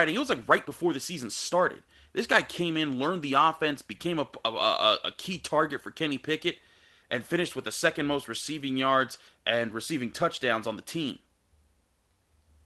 writing, it was like right before the season started. This guy came in, learned the offense, became a, a, a key target for Kenny Pickett, and finished with the second most receiving yards and receiving touchdowns on the team.